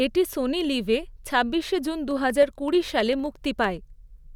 এটি সোনি লিভে, ছাব্বিশে জুন দুহাজার কুড়ি সালে মুক্তি পায়।